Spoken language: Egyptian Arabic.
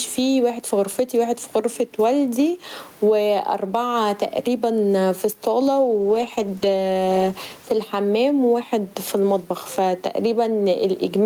فيه واحد في غرفتي و واحد في غرفه والدي و اربعه تقريبا في الصاله و واحد و واحد في الحمام و واحد في المطبخ فتقريبا